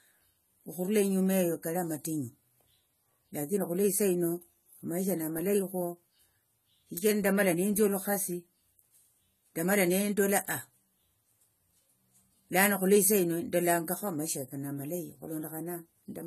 okhurula inyuma eyo kali amatinyu lakini khulo isahino amaisha namaleyikhwo shichira ndamala nenthia